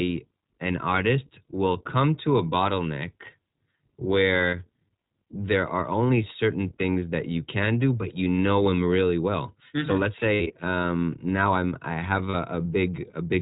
an artist will come to a bottleneck where there are only certain things that you can do, but you know them really well. Mm-hmm. So let's say um, now I'm I have a, a big a big